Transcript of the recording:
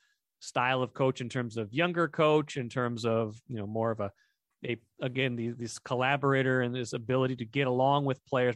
style of coach in terms of younger coach, in terms of, you know, more of a again these, this collaborator and this ability to get along with players